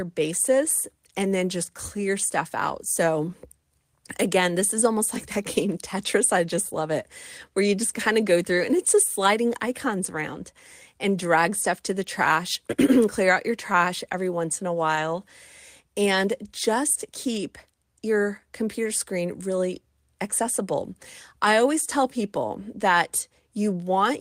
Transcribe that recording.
basis and then just clear stuff out. So Again, this is almost like that game Tetris. I just love it, where you just kind of go through and it's just sliding icons around and drag stuff to the trash, clear out your trash every once in a while, and just keep your computer screen really accessible. I always tell people that you want